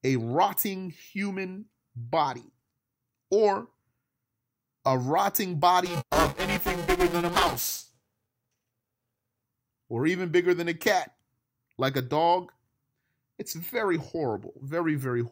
a rotting human body or a rotting body of anything bigger than a mouse or even bigger than a cat, like a dog. It's very horrible, very, very